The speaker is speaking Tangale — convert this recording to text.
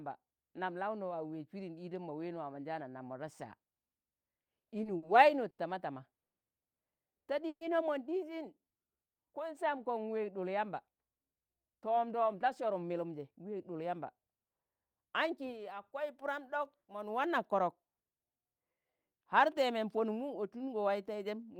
yamba nam launo waa weej pidin ɗidom mo waa ween waamonjaana, nam mo da sạa in wainu tama tama, ta ɗinom mon ɗijin kul sam kon, nweeg ɗul yamba to̱omdom ta sorum milumje, nweeg ɗul yamba anki akwai Puram ɗok, mon wạna korok har teeme nPonuk mum otungo waitaijem